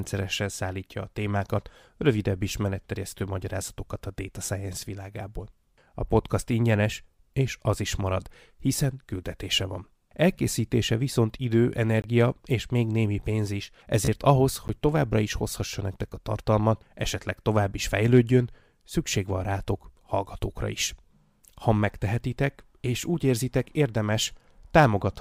rendszeresen szállítja a témákat, rövidebb ismeretterjesztő magyarázatokat a data science világából. A podcast ingyenes, és az is marad, hiszen küldetése van. Elkészítése viszont idő, energia és még némi pénz is, ezért ahhoz, hogy továbbra is hozhasson nektek a tartalmat, esetleg tovább is fejlődjön, szükség van rátok, hallgatókra is. Ha megtehetitek, és úgy érzitek érdemes, támogathatjátok